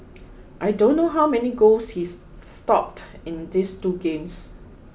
I don't know how many goals he stopped in this two games